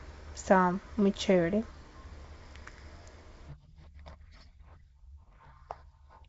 Está muy chévere.